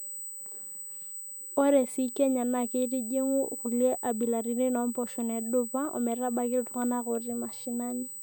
Ore sii Kenya naa keitujing'u kulie abilaritin oompoosho nedupaa ometabaiki iltung'ana ootii mashinani.